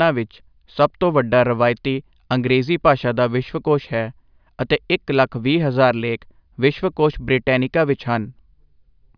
ਵਿੱਚ, ਸਭ ਤੋਂ ਵੱਡਾ ਰਵਾਇਤੀ ਅੰਗਰੇਜ਼ੀ ਭਾਸ਼ਾ ਦਾ ਵਿਸ਼ਵਕੋਸ਼ ਹੈ, ਅਤੇ ਇੱਕ ਲੱਖ ਵੀਹ ਹਜ਼ਾਰ ਲੇਖ ਵਿਸ਼ਵਕੋਸ਼ ਬ੍ਰਿਟੈਨਿਕਾ ਵਿੱਚ ਹਨ।